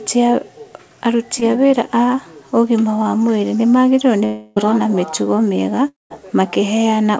Aruti a wĩra a ũgima wa mwĩrĩ nĩmagĩrĩirwo nĩ gũkorwo na mĩtugo mĩega makĩheana